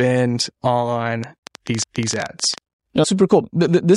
spend on these ads? Yeah, super cool. this